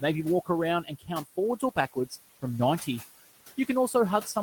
Maybe walk around and count forwards or backwards from 90. You can also hug